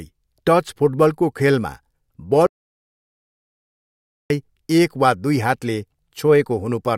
Touch फुटबलको खेलमा बल एक वा दुई हातले छोएको हुनुपर्छ।